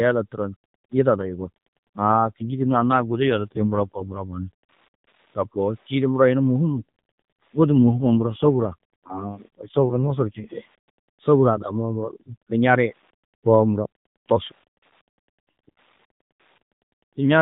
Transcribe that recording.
ziyeda turo ni yidado yugó. Aã kînjigi nû anna-ã gudi yodirkĩ muro koo, muro mannu. A koo, čîidi muro yunu mûhim, budi mûhimma muro sôbur-ã. Aã, sôbur nusur čindĩ. Sôbur-ã daamoó muro kiŋari-ĩ, koo muro tosu. Kiŋari-ĩ